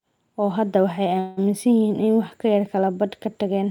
Oo hadda waxay aaminsan yihiin in wax ka yar kala badh ay ka tageen.